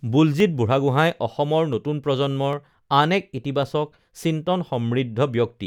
বুলজিৎ বুঢ়াগোঁহাই অসমৰ নতুন প্ৰজন্মৰ আন এক ইতিবাচক চিন্তনসমৃদ্ধ ব্যক্তি